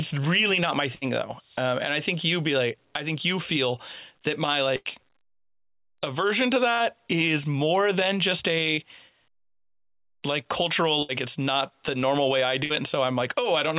it's really not my thing though, um, and I think you be like, I think you feel that my like aversion to that is more than just a like cultural like it's not the normal way I do it, and so I'm like, oh, I don't know